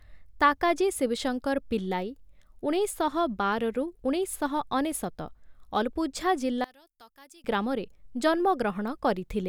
ତାକାଜି ଶିବଶଙ୍କର ପିଲ୍ଲାଇ (ଉଣେଇଶଶହ ବାର - ଉଣେଇଶଶହ ଅନେଶତ), ଅଲପୁଝା ଜିଲ୍ଲାର ତକାଜି ଗ୍ରାମରେ ଜନ୍ମ ଗ୍ରହଣ କରିଥିଲେ